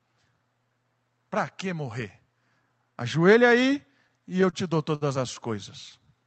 Para que morrer? Ajoelha aí e eu te dou todas as coisas.